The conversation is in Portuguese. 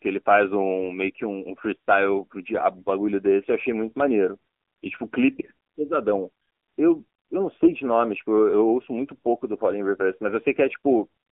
que ele faz um meio que um, um freestyle pro diabo, um bagulho desse, eu achei muito maneiro. E, tipo, o clipe é pesadão. Eu, eu não sei de nomes, tipo, eu, eu ouço muito pouco do Fallen Reverse, mas eu sei que é, tipo,